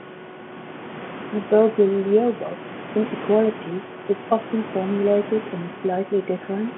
The Bogoliubov inequality is often formulated in a slightly different